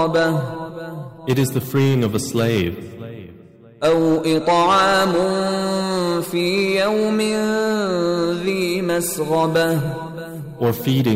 It is the freeing of a slave. Or feeding